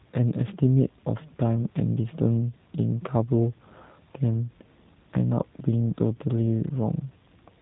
an estimate of time and distance in Kabul can end up being totally wrong